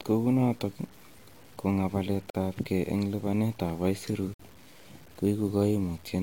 kou noton kong'abaletab ge en lipane at aisurut koigu koimutiet